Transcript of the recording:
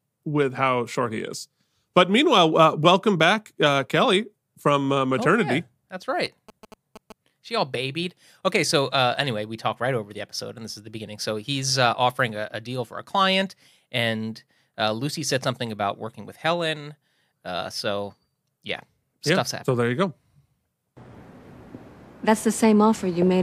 with how short he is. But meanwhile, uh, welcome back, uh, Kelly from uh, maternity. Oh, yeah. That's right. She all babied. Okay, so uh, anyway, we talk right over the episode, and this is the beginning. So he's uh, offering a, a, deal for a client, and uh, Lucy said something about working with Helen. so yeah, stuff's yeah, happening. So there you go. That's the same offer you made